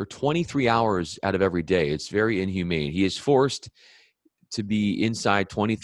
23 hours out of every day. It's very inhumane. He is forced to be inside 23